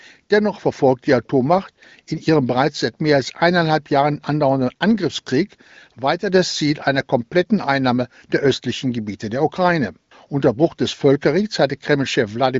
Dennoch verfolgt die Atommacht in ihrem bereits seit mehr als eineinhalb Jahren andauernden Angriffskrieg weiter das Ziel einer kompletten Einnahme der östlichen Gebiete der Ukraine. Unter Bruch des Völkerrechts hatte Kremlchef Wladimir